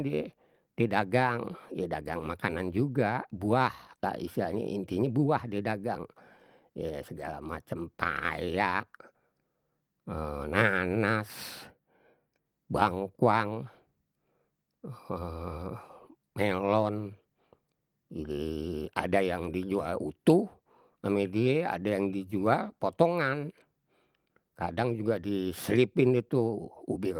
die, die dagang ya dagang makanan juga buah lah istilahnye intinye buah die dagang, ye segala macem payak, nanas, bangkuang, melon ye ada yang dijual utuh ame die ada yang dijual potongan. Kadang juga diselipin itu ubi